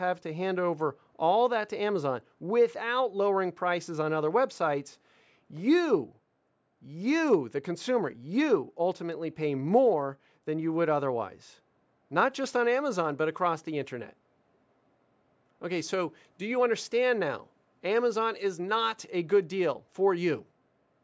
have to hand over all that to Amazon without lowering prices on other websites, you, you, the consumer, you ultimately pay more than you would otherwise. Not just on Amazon, but across the internet. Okay, so do you understand now? Amazon is not a good deal for you.